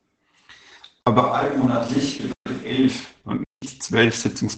Aber allmonatlich bedeutet elf und nicht zwölf